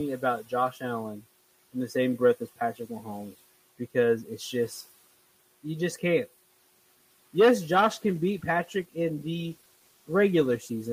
me about Josh Allen in the same breath as Patrick Mahomes because it's just, you just can't. Yes, Josh can beat Patrick in the regular season,